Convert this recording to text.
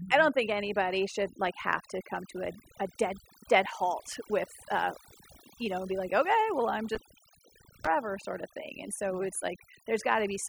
I don't think mm-hmm. anybody should like have to come to a, a dead, dead halt with, uh, you know, be like, okay, well, I'm just forever, sort of thing. And so yeah. it's like there's got to be